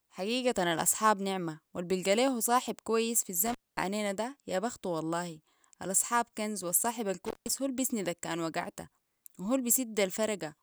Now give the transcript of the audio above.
حقيقة الأصحاب نعمة والبلقاليهو صاحب كويس في الزمن العلينا ده يا يحطو والله الأصحاب كنز والصاحب الكويس هوالبسندك كأن وقعته وهوالبسد الفرقة